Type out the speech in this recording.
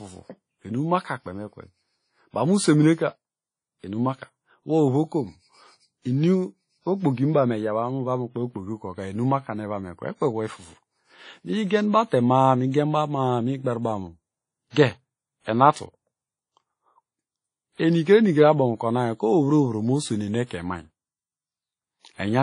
ifufuka enumaka kpey me kise banu musemuneka enumaka kpey wo ovokom? Ini okpokinubaw meyawa ovamu kpe okpoki ukoka enumaka nuevamekwe ekwekwo ifufu miyigenbaw te ma- a genbaw ma- a iyikperbaw mamu gen enatu enikrenuabomukomayo ku owuvrovo mosene enuekeny many enyan